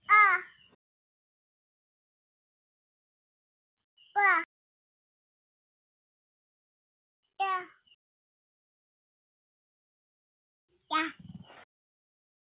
Ah.